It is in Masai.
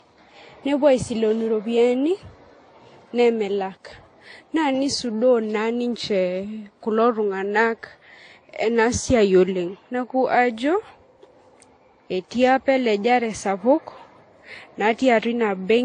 nepuo aisilen iropiyiani nemelak na nisudoo ninche kulo tunganak enasiai oleng neaku ajo etii apa elejare sapuk natii atua